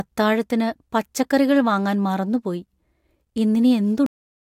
അത്താഴത്തിന് പച്ചക്കറികൾ വാങ്ങാൻ മറന്നുപോയി; ഇന്നിനി എന്ത്